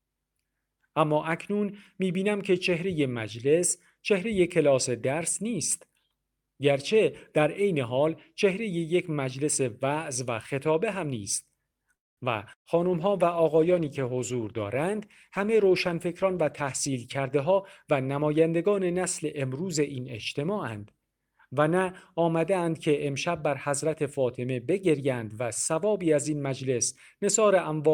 اما اکنون می بینم که چهره مجلس چهره کلاس درس نیست گرچه در عین حال چهره یک مجلس وعظ و خطابه هم نیست و خانم ها و آقایانی که حضور دارند همه روشنفکران و تحصیل کرده ها و نمایندگان نسل امروز این اند. و نه آمده اند که امشب بر حضرت فاطمه بگریند و ثوابی از این مجلس نصار اموات